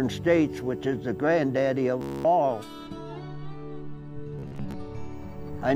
States, which is the granddaddy of all. I